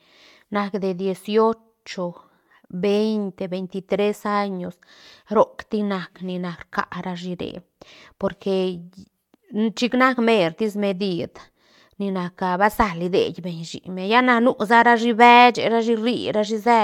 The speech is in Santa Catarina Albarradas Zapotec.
nac te dieciocho, veinte, veinti tres años rocti nac ni nac rca rashi re porquei chic nac mertis mediid ni nac a basal rdie beñ shiñ beñ lla na nu sa ra shi beche rashi rri rashi see